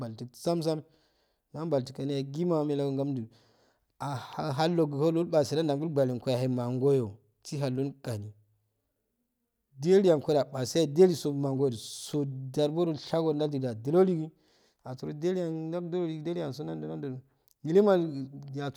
paltu tsam tsam nohalbaitu kaniya yagima anichelaga ngamddu ah hallongodo ilpase ndo nduwangol gwanengo yayol mangigo sihaldo gano diyol ngodal apase diyolson mangoyo diyasoltarboro chago ndadoniyalu diro dig asuro ndiliyan ndaldiniyalu ntiniyalso nado nando nilekalasurogi